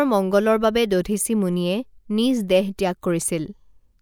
মঙ্গলৰ বাবে দধিচি মুনিয়ে নিজ দেহ ত্যাগ কৰিছিল